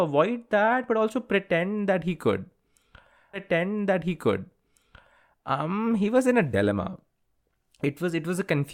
avoid that but also pretend that he could. Um, he was in a dilemma it was it was a